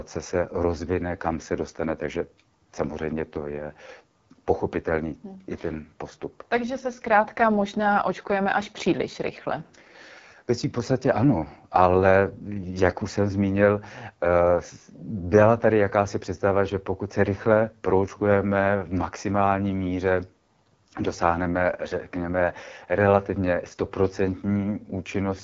se rozvine, kam se dostane. Takže samozřejmě to je pochopitelný hmm. i ten postup. Takže se zkrátka možná očkujeme až příliš rychle. Ve v podstatě ano, ale jak už jsem zmínil, eh, byla tady jakási představa, že pokud se rychle proočkujeme v maximální míře, dosáhneme, řekněme, relativně stoprocentní účinnosti,